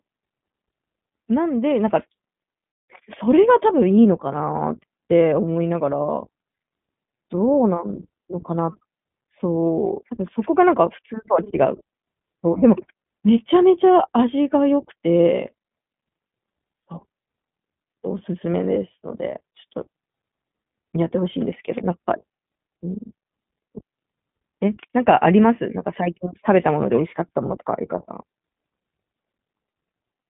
う。なんで、なんか、それが多分いいのかなって思いながら、どうなんのかな。そう。多分そこがなんか普通とは違う。そうでも、めちゃめちゃ味が良くて、そう、おすすめですので、ちょっとやってほしいんですけど、なんか、うん、え、なんかありますなんか最近食べたもので美味しかったものとか、ゆかさん。